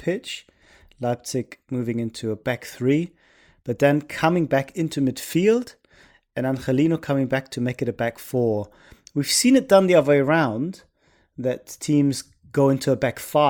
pitch. Leipzig moving into a back three, but then coming back into midfield and Angelino coming back to make it a back four. We've seen it done the other way around that teams go into a back